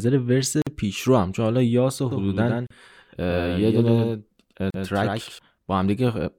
ورس پیشرو هم چون حالا یاس حدودا یه دونه ترک با هم دیگه